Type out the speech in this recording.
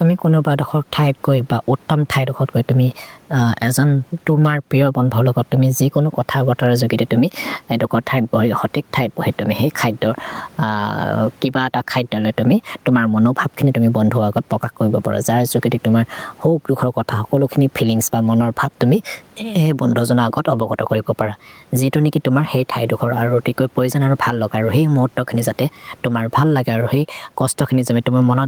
तोमि कोनो बद क्सोर् थय्त् कोइ ब ओर्तम् थय्त् ओ क्सोद् कोइ तुमि अजन् तुमर् पिअ बन्धोलो कोद् तुमि जि कोनो कोथगतर जोगेति तुमि एदोक थय्त् बोहि होतिक् थय्त् बोहि तुमि हेइ खय्त् दो। किबद खय्त् तले तुमि तुमर् मोनोभप् किनि तुमि बन्धोलो कोद् पकक् कोइ बपर। जयि जोगेति तुमर् होक् रुखर् कोथगकोलो किनि फीलिन्ग्स् ब मनोर् भप् तुमि हेइ बन्धोजोन कोद् अबोगद कोइ बपर। जितुनि कि तुमर् हेइ थय्त् ओ खोर् अरोति कोइ पैजन अरो भल् लोगरो हि मोद् तोखिनि जते। तुमर् भल् लोगरो हि कोस् तोखिनि जमे तुमर् मनोर्